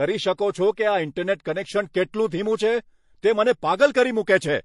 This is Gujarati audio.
કરી શકો છો કે આ ઇન્ટરનેટ કનેક્શન કેટલું ધીમું છે? તે મને પાગલ કરી મૂકે છે!